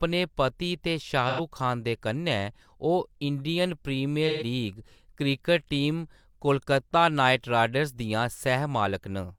अपने पति ते शाहरुख खान दे कन्नै, ओह्‌‌ Indian Premier League cricket team Kolkata Knight Riders दियां सैह् मालक न।